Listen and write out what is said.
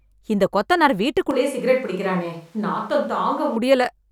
இந்த கொத்தனார் வீட்டுக்குள்ளயே சிகரெட் பிடிக்கறானே... நாத்தம் தாங்க முடியல...